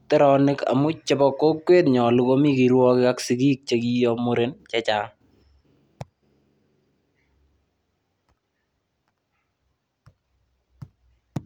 teranik amun chebo kokwet konyalu komi kirwagik ak sigik chekiyo meren chechang